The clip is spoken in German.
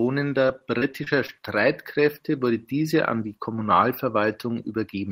wohnender britischer Streitkräfte wurde diese an die Kommunalverwaltung übergeben.